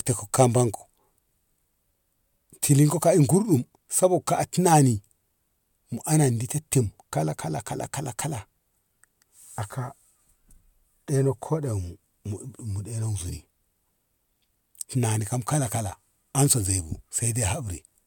ko kamban ko tilin ka in gurdum sabog a tinani mu ana di dat tim kala kala kala a ka ɗeno ko ɗemu mu ɗeno zuni tunani kam kala kala amse zoi bu sai hakuri.